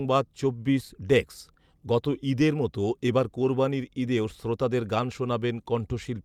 সংবাদ চব্বিশ ডেক্স, গত ঈদের মতো এবার কোরবানির ঈদেও শ্রোতাদের গান শোনাবেন কণ্ঠশিল্পী